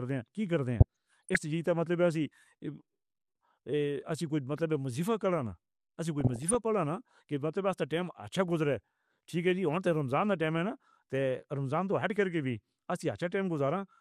کردے ہیں۔ کی کردے ہیں استعمال کرنا۔ اسی۔ ایہ اسی کوئی مطلب مستی پھیرانا۔ اسی کوئی مذاق کرنا کی مطلب ٹائم اچھا گزرے۔ ٹھیک ہے جی اور تے رمضان ٹائم ہے نا۔ تے رمضان دے بیچ اسی اچھا ٹائم گزاریا۔